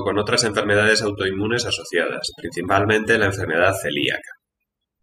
con otras enfermedades autoinmunes asociadas, principalmente la enfermedad celíaca.